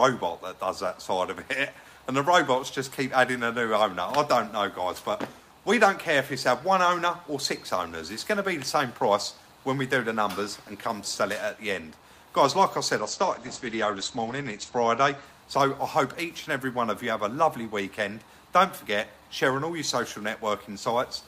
robot that does that side of it. And the robots just keep adding a new owner. I don't know, guys, but we don't care if it's had one owner or six owners. It's going to be the same price when we do the numbers and come sell it at the end. Guys, like I said, I started this video this morning. It's Friday. So I hope each and every one of you have a lovely weekend. Don't forget, sharing all your social networking sites.